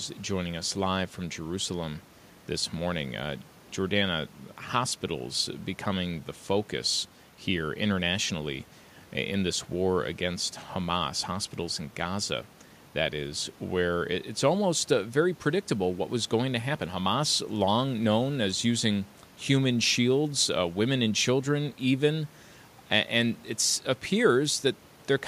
joining us live from Jerusalem this morning. Uh, Jordana, hospitals becoming the focus here internationally in this war against Hamas, hospitals in Gaza. That is where it's almost uh, very predictable what was going to happen. Hamas, long known as using human shields, uh, women and children, even, and it appears that they're